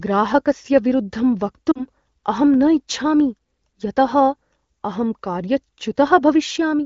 ग्राहकस्य विरुद्धं वक्तुम् अहं न इच्छामि यतः अहं कार्यच्युतः भविष्यामि।